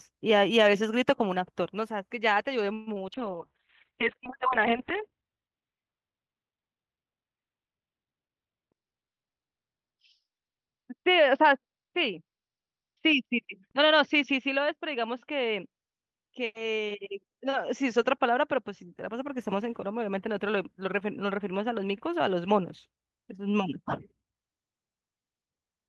Y a, y a veces grito como un actor. No, sabes que ya te ayudé mucho. Si es como de buena gente. Sí, o sea, sí, sí, sí. sí. No, no, no, sí, sí, sí lo es, pero digamos que, que no, sí es otra palabra, pero pues si te la paso porque estamos en Colombia, obviamente nosotros lo, lo refer- nos referimos a los micos o a los monos. Esos monos.